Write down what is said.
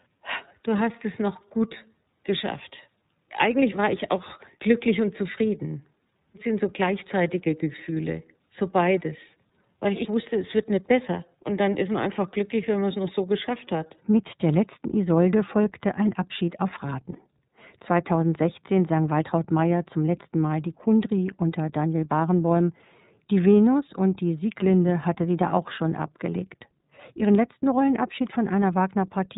du hast es noch gut geschafft. Eigentlich war ich auch glücklich und zufrieden. Es sind so gleichzeitige Gefühle, so beides. Weil ich wusste, es wird nicht besser. Und dann ist man einfach glücklich, wenn man es noch so geschafft hat. Mit der letzten Isolde folgte ein Abschied auf Raten. 2016 sang Waltraud Meyer zum letzten Mal die Kundri unter Daniel Barenbäum. Die Venus und die Sieglinde hatte sie da auch schon abgelegt. Ihren letzten Rollenabschied von einer Wagner-Partie